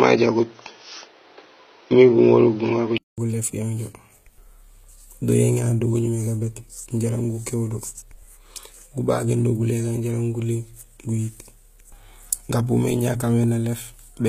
majaguut miin guŋorul guŋa gujoow guléét Yang jo. Do yang yayu do guñumé gabét jaraam gukééw do gubagéén do gulé gagu jaraam guling guyiit. Gapu mé inja akaan mé naléét